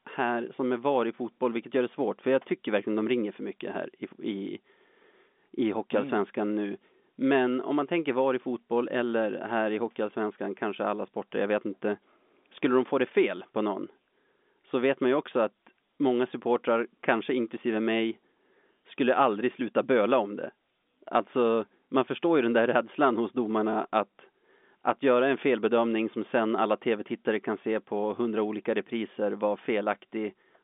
här som med VAR i fotboll, vilket gör det svårt, för jag tycker verkligen de ringer för mycket här i, i, i Hockeyallsvenskan mm. nu. Men om man tänker VAR i fotboll eller här i Hockeyallsvenskan, kanske alla sporter, jag vet inte skulle de få det fel på någon så vet man ju också att många supportrar, kanske inklusive mig, skulle aldrig sluta böla om det. Alltså, man förstår ju den där rädslan hos domarna att, att göra en felbedömning som sen alla tv-tittare kan se på hundra olika repriser var felaktig